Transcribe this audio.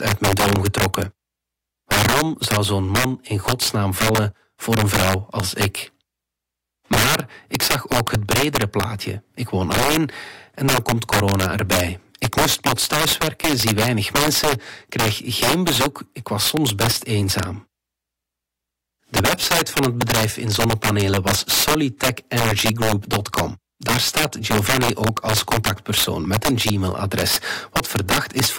uit mijn droom getrokken. Waarom zou zo'n man in godsnaam vallen voor een vrouw als ik? Maar ik zag ook het bredere plaatje. Ik woon alleen en dan komt corona erbij. Ik moest plots thuiswerken, zie weinig mensen, krijg geen bezoek. Ik was soms best eenzaam. De website van het bedrijf in zonnepanelen was solitechenergygroup.com. Daar staat Giovanni ook als contactpersoon met een Gmail-adres, wat verdacht is